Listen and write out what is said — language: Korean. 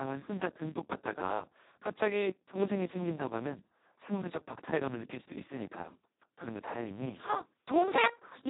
사랑을 혼자 듬뿍 받다가 갑자기 동생이 생긴다고 하면 상대적 박탈감을 느낄 수도 있으니까요. 그런데 다행히 동생?